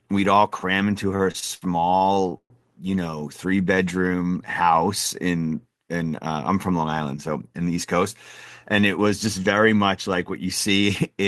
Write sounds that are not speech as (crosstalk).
we'd all cram into her small, you know, three bedroom house in and uh, I'm from Long Island, so in the East Coast. And it was just very much like what you see (laughs)